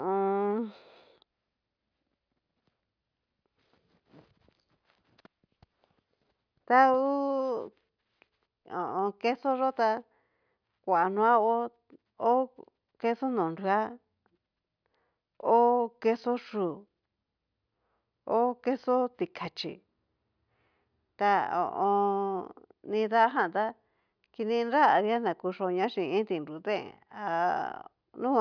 on. ta ngu queso yó tá, kua noa hó hó queso no nruá, hó queso yú, ho queso tikachí, ta nida jan ta kini nra adia na kuxhioña xin iin ti nrudeen ha nunguan